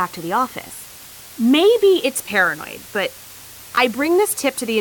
back to the office. Maybe it's paranoid, but I bring this tip to the